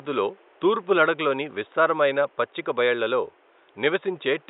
తూర్పు లడఖ్లోని విస్తారమైన పచ్చికబయళ్ళలో నివసించే